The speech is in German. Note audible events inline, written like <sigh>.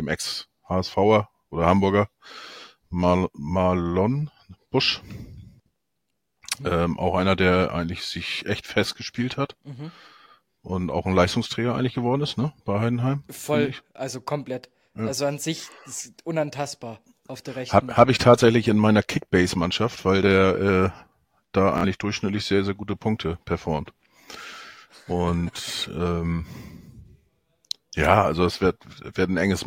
dem Ex-HSVer oder Hamburger Mar Marlon Busch, mhm. ähm, auch einer, der eigentlich sich echt festgespielt hat. Mhm und auch ein Leistungsträger eigentlich geworden ist, ne? Bei Heidenheim. Voll, also komplett. Ja. Also an sich ist unantastbar auf der rechten. Habe hab ich tatsächlich in meiner Kickbase-Mannschaft, weil der äh, da eigentlich durchschnittlich sehr, sehr gute Punkte performt. Und <laughs> ähm, ja, also es wird, wird ein enges